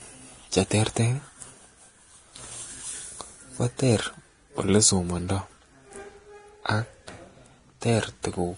cheterter Koter ole somondo ak ter tukuk